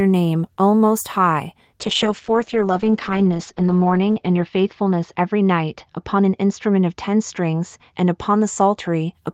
your name, O Most High, to show forth your loving kindness in the morning and your faithfulness every night, upon an instrument of ten strings, and upon the psaltery,